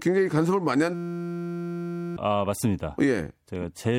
굉장히 간섭을 많이 한다는 아 맞습니다. 예. 제가